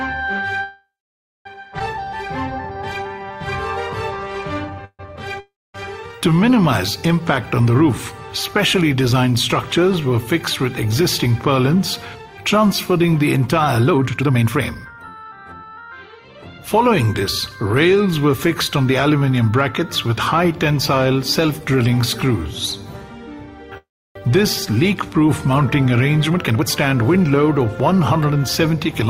To minimize impact on the roof, specially designed structures were fixed with existing purlins, transferring the entire load to the main frame. Following this, rails were fixed on the aluminium brackets with high tensile self-drilling screws. This leak-proof mounting arrangement can withstand wind load of 170